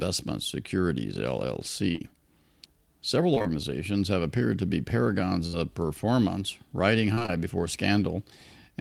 Investment Securities LLC. Several organizations have appeared to be paragons of performance, riding high before scandal,